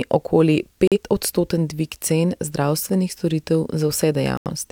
okoli petodstoten dvig cen zdravstvenih storitev za vse dejavnosti.